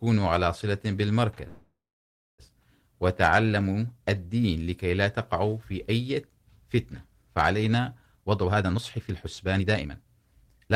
وكونوا على صلة بالمركز وتعلموا الدين لكي لا تقعوا في أي فتنة فعلينا وضع هذا النصح في الحسبان دائما لا